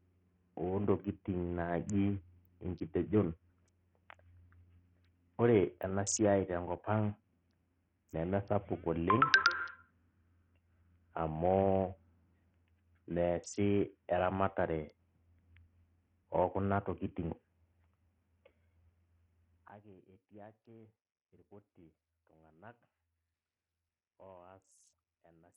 ontokitin naji nkitejon, ore enasia tenkopang nemesapuk oleniamu measi eramatare okunatokitin kak etii ake irkuti tunganak oas ena